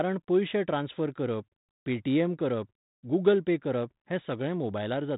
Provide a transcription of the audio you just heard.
कारण पयशे ट्रान्सफर करप, पेटीएम करप, गुगल पे करप हें सगळें मोबायलार